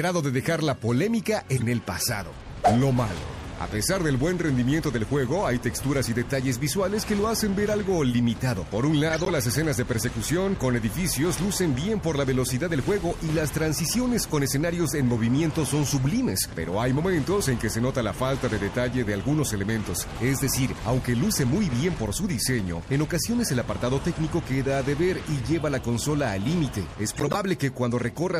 grado de dejar la polémica en el pasado. Lo malo. A pesar del buen rendimiento del juego, hay texturas y detalles visuales que lo hacen ver algo limitado. Por un lado, las escenas de persecución con edificios lucen bien por la velocidad del juego y las transiciones con escenarios en movimiento son sublimes, pero hay momentos en que se nota la falta de detalle de algunos elementos. Es decir, aunque luce muy bien por su diseño, en ocasiones el apartado técnico queda a deber y lleva la consola al límite. Es probable que cuando recorras